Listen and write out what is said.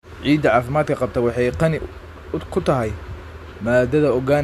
Ciidda caafimaadka qabta waxay qani ku tahay maadada organic